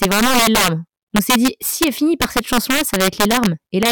vraiment les larmes on s'est dit, si elle finit par cette chanson-là, ça va être les larmes. Et là, elle a